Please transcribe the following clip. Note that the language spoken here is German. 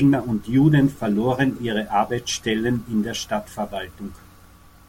Gegner und Juden verloren ihre Arbeitsstellen in der Stadtverwaltung.